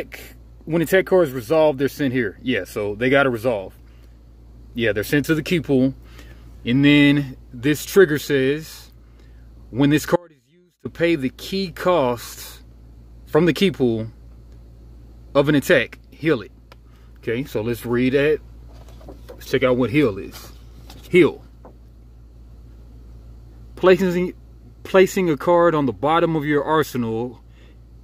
when an attack card is resolved, they're sent here. Yeah, so they got to resolve. Yeah, they're sent to the key pool. And then this trigger says, when this card to pay the key cost from the key pool of an attack, heal it. Okay, so let's read that. Let's check out what heal is. Heal. Placing, placing a card on the bottom of your arsenal